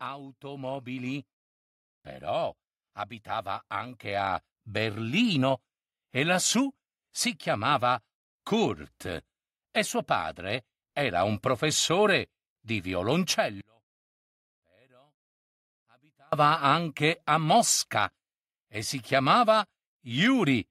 automobili. Però abitava anche a Berlino e lassù si chiamava Kurt e suo padre era un professore di violoncello. Però abitava anche a Mosca e si chiamava Yuri